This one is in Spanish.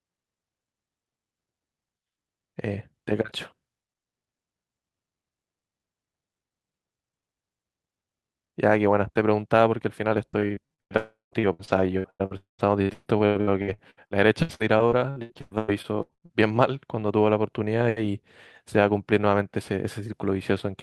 Eh, te cacho. Ya, que bueno, te preguntaba porque al final estoy, estoy de contigo, pensaba yo. Era por pensamos distinto, pero creo que la derecha salirá ahora, la izquierda lo hizo bien mal cuando tuvo la oportunidad y se va a cumplir nuevamente ese, ese círculo vicioso en que